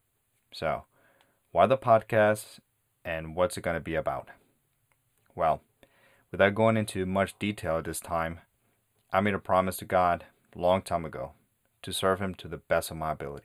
So, why the podcast and what's it going to be about? Well, without going into much detail at this time, I made a promise to God long time ago to serve him to the best of my abilities.